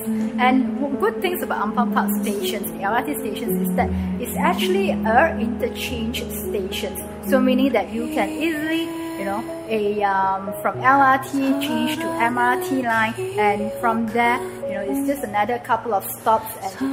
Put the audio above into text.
And good things about Ampang Park stations, the LRT stations, is that it's actually a interchange stations. So meaning that you can easily you know, a um, from LRT change to MRT line, and from there know, it's just another couple of stops and you